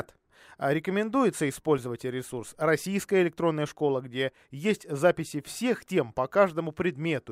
Рекомендуется использовать ресурс «Российская электронная школа», где есть записи всех тем по каждому предмету,